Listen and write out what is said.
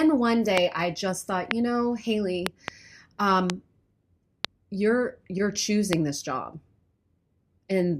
then one day I just thought, you know, Haley, um, you're you're choosing this job. And